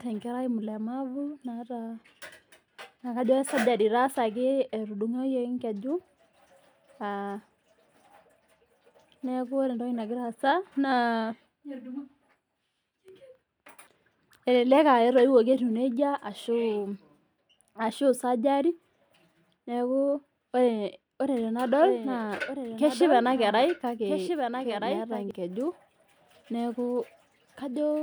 enkerai mlemavu naa kajo kesurgery itaasaki etudungoyioki enkeju neku ina nagira aasa naa elelek aa ketoiwuoki etiu nejia ashu surgery neku ore tenadol naa keshipa enakera kake meeta enkeju neku kajo .